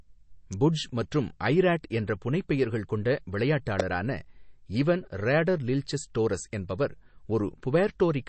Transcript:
புட்ஜ் மற்றும் I Rod என்ற புனைப்பெயர்கள் கொண்ட விளையாட்டாளரான இவன் ராடர்லில்செஸ் டோரஸ் என்பவர் ஒரு புவேர்ட்டோ